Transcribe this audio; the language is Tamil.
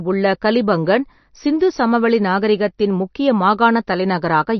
உள்ள கலிபங்கன், சிந்து சமவெளி நாகரிகத்தின் முக்கிய மாகாண தலைநகராக